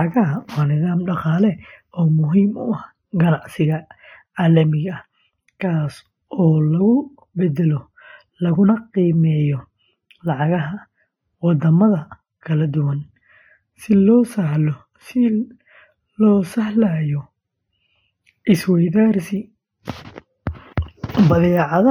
lacagaha waa nidaam dhaqaale oo muhiim u ah ganacsiga caalamiga ah, kaas oo lagu beddelo laguna qiimeeyo lacagaha waddamada kala duwan, si loo sahlayo is-weydaarsiga badeecadaha